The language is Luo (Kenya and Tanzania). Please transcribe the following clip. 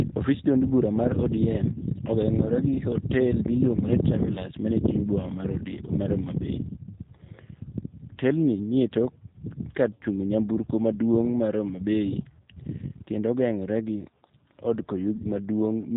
Ofis duond bura ma ODM, ogengore go hotel miluongo' ni Travelers manie chuny boma mar Homa bay, otelni nie tok kar chung' nyamburko maduong' mar homabay kendo ogengo're gi od koyugi maduong' ma